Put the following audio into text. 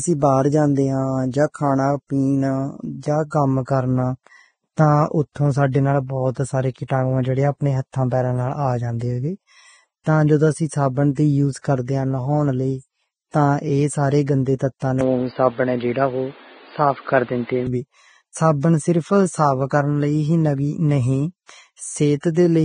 اسی باہر جاندے ہاں یا کھانا پینا یا کم کرنا تے اتھوں ساڈے نال بہت سارے جراثیم آپنیاں ہتھاں دے ذریعے نال آ جاندے ہن۔ صابن صرف صحت لئی ہی نہیں،